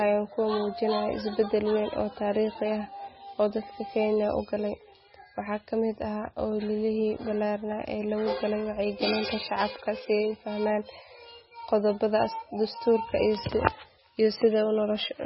ahaayeen kuwo muujinayay isbedel weyn oo taariikhi ah oo dalka kenya uu galay. Waxaa ka mid ahaa ololihii ballaarnaa ee loo galay wacyigelinta shacabka si ay u fahmaan qodobada dastuurka iyo sida uu